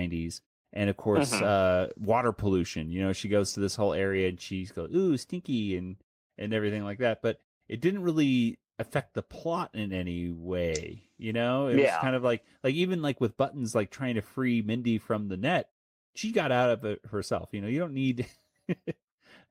'90s. And of course, uh-huh. uh, water pollution. You know, she goes to this whole area and she goes, "Ooh, stinky," and and everything like that. But it didn't really affect the plot in any way. You know, it yeah. was kind of like like even like with buttons like trying to free Mindy from the net, she got out of it herself. You know, you don't need.